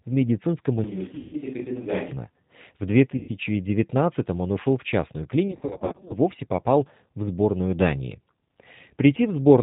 в медицинском университете Копенгагена. В 2019-м он ушел в частную клинику, а потом и вовсе попал в сборную Дании. Прийти в сборную